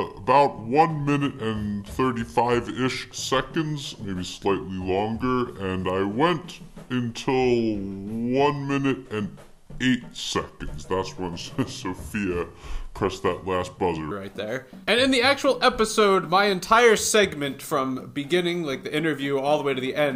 about 1 minute and 35-ish seconds, maybe slightly longer, and I went until 1 minute and 8 seconds. That's when Sofia pressed that last buzzer right there. And in the actual episode, my entire segment from beginning, like the interview, all the way to the end